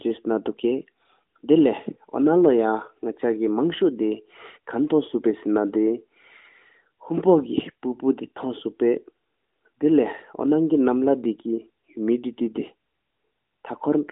དེ་ལེའུ་ནང་གི་ལུང་མ་ཀུ་ཤུག་སྐོར་ད་ཁོང་དོད་གདུ་ད་སི་ནམས་སུ་གུར་གཅུ་ཋཱར་ཀེ་གག་གུ་སོངས།